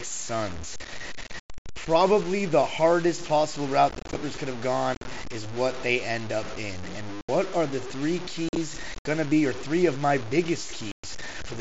Suns. Probably the hardest possible route the Clippers could have gone is what they end up in. And what are the three keys going to be, or three of my biggest keys for the